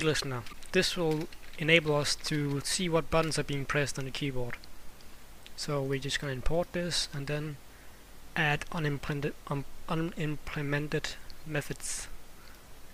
listener. This will enable us to see what buttons are being pressed on the keyboard. So we're just gonna import this and then add unimplemented, um, unimplemented methods.